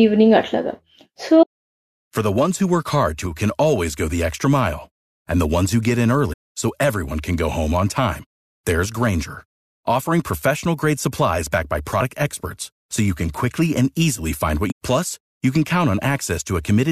evening అట్లాగా so For the ones who work hard to can always go the extra mile, and the ones who get in early so everyone can go home on time, there's Granger, offering professional grade supplies backed by product experts so you can quickly and easily find what Plus, you can count on access to a committed